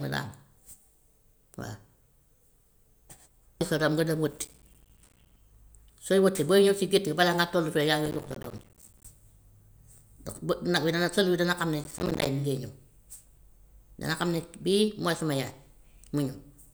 mu lànk, waa jël sa doom nga dem wëti, sooy wëti booy ñëw si gétt gi balaa ngay toll fee yaa ngi yuuxu sa doom ji, ndax bë- nag wi dana xar mi dana xam ne suma ndey mu ngi ñëw, dana xam ne bii mooy suma yaay mu ñëw,